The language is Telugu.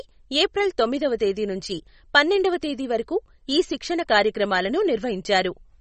ఏప్రిల్ తొమ్మిదవ తేదీ నుంచి పన్నెండవ తేదీ వరకు ఈ శిక్షణ కార్యక్రమాలను నిర్వహించారు.